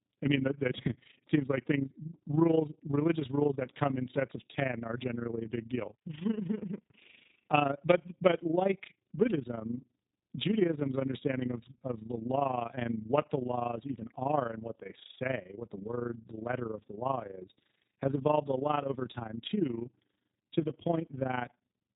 I mean, that, that it seems like things, rules, religious rules that come in sets of ten are generally a big deal. uh, but but like Buddhism, Judaism's understanding of of the law and what the laws even are and what they say, what the word, the letter of the law is, has evolved a lot over time too, to the point that